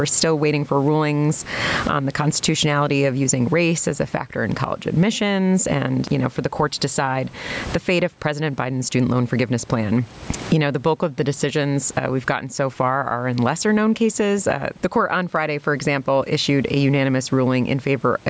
still waiting for rulings on the constitutionality of using race as a factor in college admissions and, you know, for the court to decide the fate of President Biden's student loan forgiveness plan you know, the bulk of the decisions uh, we've gotten so far are in lesser known cases. Uh, the court on Friday, for example, issued a unanimous ruling in favor